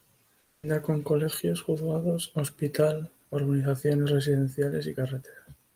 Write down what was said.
Linda con Colegios, Juzgados, Hospital, Urbanizaciones Residenciales y Carreteras.